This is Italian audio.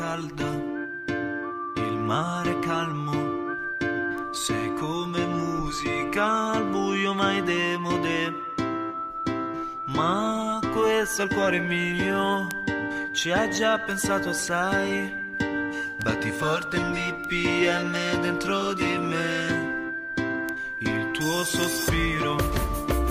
calda, il mare è calmo, sei come musica al buio mai demode, ma questo è il cuore mio, ci ha già pensato sai, batti forte in BPM dentro di me tuo sospiro